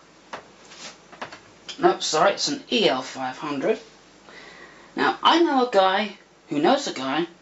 No, sorry, it's an EL500. Now, I know a guy who knows a guy